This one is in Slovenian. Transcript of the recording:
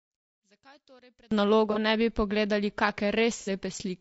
Zakaj torej pred nalogo ne bi pogledali kake res lepe slike?